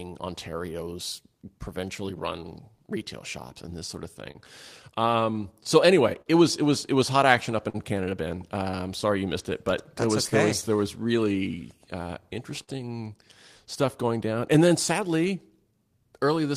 Ontario's provincially run retail shops and this sort of thing. Um, so anyway, it was it was it was hot action up in Canada, Ben. I'm um, sorry you missed it, but there was, okay. there was there was really uh, interesting stuff going down. And then sadly, early this